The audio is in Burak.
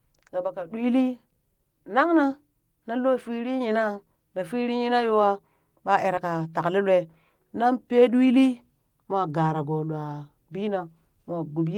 gaaɓa ka ɗwili nangna nanlo firi yina na firi yina yoa ɓa ereka takale lue pee ɗwili mwa gara go lua bina mwa guɓi